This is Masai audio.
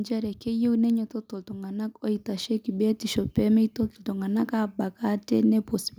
njere keyieu neinyototo iltung'anak ooitasheiki biotishu pee meitoki iltung'anak aabak ate nepuo